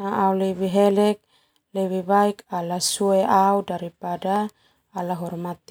Lebih baik ala sue au daripada ala hormati